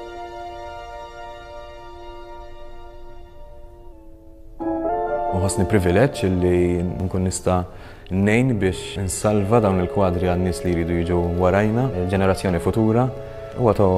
Uħasni privileċ li nkun nista' nejn biex nsalva dawn il-kwadri għan nis li jridu jiġu warajna, ġenerazzjoni futura. U għato